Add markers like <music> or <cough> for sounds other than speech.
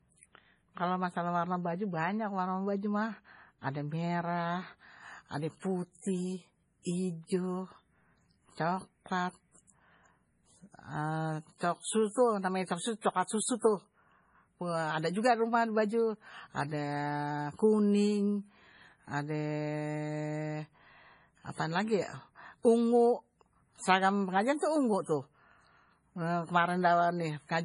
Kalo masalah warna baju banyak baju mah, ada merah, ada putih ijo, coklat <hesitation> ada coksu tuh, namanye coksu coklat susu tuh, ada juga <unintelligible> baju ada kuning. ada apaan lagi yak, ungu, seragam pengajian tuh ungu tuh kemaren <hesitation> ngaji,